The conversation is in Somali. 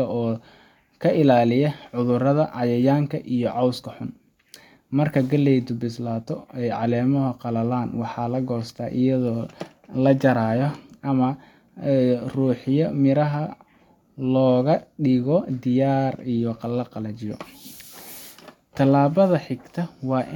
oo ka ilaaliya cudurro, cayayaan, iyo cawska xun. Markay galleydu bislaato oo ay caleemaha qallalaan, waxaa la goostaa iyadoo la jarayo ama la ruxayo si miraha looga dhigo diyaar in la qalajiyo. Tallaabada xigta waa